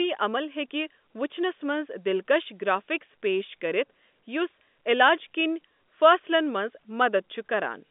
عمل ہیٚکہ وٕچھنَس منٛز دلکَش گرافکس پیش کٔرِتھ یُس علاجِ کین فٲصلَن منٛز مدد چھ کران۔